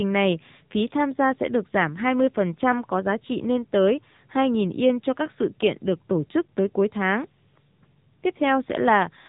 trình này, phí tham gia sẽ được giảm 20% có giá trị lên tới 2.000 yên cho các sự kiện được tổ chức tới cuối tháng. Tiếp theo sẽ là